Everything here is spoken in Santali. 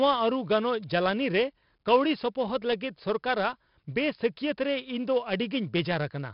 ᱱᱟᱣᱟᱼᱟᱹᱨᱩ ᱜᱟᱱᱚᱜ ᱡᱟᱞᱟᱱᱤᱨᱮ ᱠᱟᱹᱣᱰᱤ ᱥᱚᱯᱚᱦᱚᱫ ᱞᱟᱹᱜᱤᱫ ᱥᱚᱨᱠᱟᱨᱟᱜ ᱵᱮᱼᱥᱟᱹᱠᱤᱭᱟᱹᱛ ᱨᱮ ᱤᱧᱫᱚ ᱟᱹᱰᱤᱜᱮᱧ ᱵᱮᱡᱟᱨ ᱟᱠᱟᱱᱟ ᱾